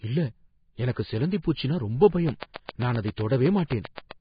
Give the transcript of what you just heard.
இல்ல! எனக்கு சிலந்தி பூச்சின்னா ரொம்ப பயம். நான் அதை தொடவே மாட்டேன்.